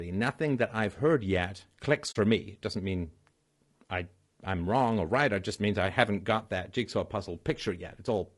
Nothing that I've heard yet clicks for me. It Doesn't mean I I'm wrong or right. It just means I haven't got that jigsaw puzzle picture yet. It's all